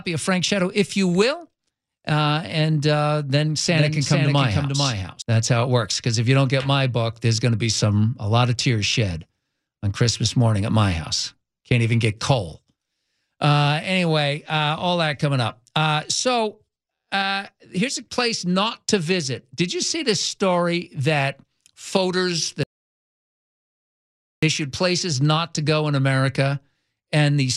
of Frank Shadow if you will, uh, and uh, then Santa can come to my house. That's how it works. Because if you don't get my book, there's going to be some a lot of tears shed on Christmas morning at my house. Can't even get coal. Uh, anyway, uh, all that coming up. Uh, so uh, here's a place not to visit. Did you see this story that Fodors, the issued places not to go in America? And the